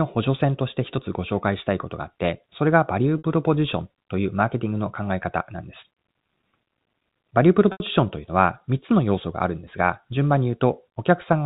の補助線として一つご紹介したいことがあって、それがバリュープロポジションというマーケティングの考え方なんです。バリュープロポジションというのは3つの要素があるんですが、順番に言うと、お客さん